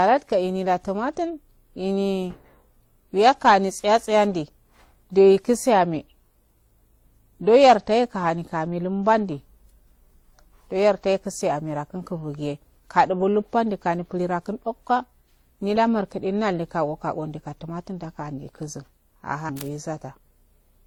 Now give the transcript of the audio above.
kaimina tumatun inii uyukani tsiya tsiya ndi nde kitse ame doyarta kari kari lumbanni doyardo yekua amera kun kusuge kadudulu pandi kami pululira kun dok ka nira markade nale kago kado ndaka tumatun ndakande kusun ahangoyon zata.